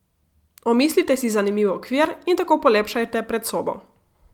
Omislite si zanimiv okvir in tako polepšajte predsobo.